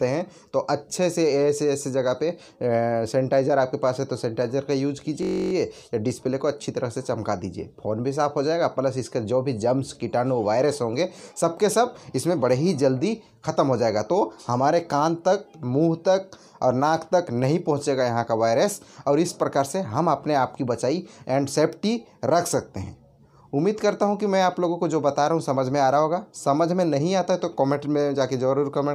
हैं तो अच्छे से ऐसे ऐसे जगह पे सैनिटाइज़र आपके पास है तो सैनिटाइज़र का यूज़ कीजिए या डिस्प्ले को अच्छी तरह से चमका दीजिए फ़ोन भी साफ़ हो जाएगा प्लस इसके जो भी जम्स कीटाणु वायरस होंगे सबके सब इसमें बड़े ही जल्दी ख़त्म हो जाएगा तो हमारे कान तक मुँह तक और नाक तक नहीं पहुँचेगा यहाँ का वायरस और इस प्रकार से हम अपने आप की बचाई एंड सेफ्टी रख सकते हैं उम्मीद करता हूँ कि मैं आप लोगों को जो बता रहा हूँ समझ में आ रहा होगा समझ में नहीं आता है तो कमेंट में जाके ज़रूर कमेंट